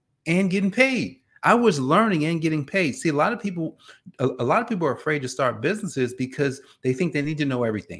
and getting paid. I was learning and getting paid. See, a lot of people, a, a, lot of people are afraid to start businesses because they think they need to know everything.